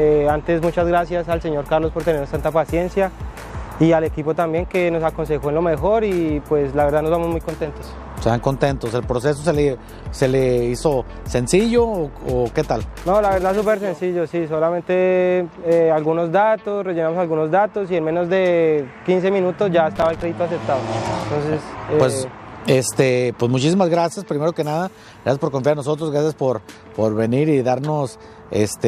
Eh, antes muchas gracias al señor Carlos por tener tanta paciencia y al equipo también que nos aconsejó en lo mejor y pues la verdad nos vamos muy contentos. ¿Están contentos? ¿El proceso se le, se le hizo sencillo o, qué tal? No, la verdad súper sencillo, sí, solamente eh, algunos datos, rellenamos algunos datos y en menos de 15 minutos ya estaba el crédito aceptado. Entonces, pues eh, este, pues muchísimas gracias, primero que nada, gracias por confiar en nosotros, gracias por, por venir y darnos